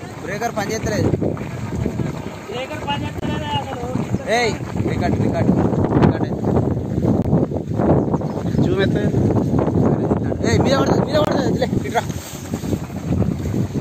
breaker పనిచేస్తలేదు ఏయ్ record record record Zoom ఎత్త ఏ మీద పడుతుంది మీద పడుతుంది ఇట్రా